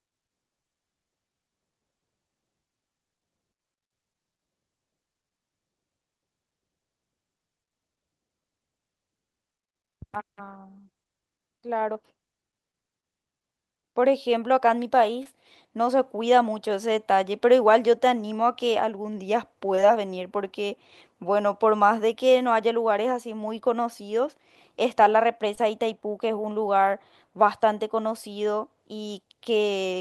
Ah, claro. Por ejemplo, acá en mi país no se cuida mucho ese detalle, pero igual yo te animo a que algún día puedas venir porque, bueno, por más de que no haya lugares así muy conocidos, está la represa de Itaipú, que es un lugar bastante conocido y que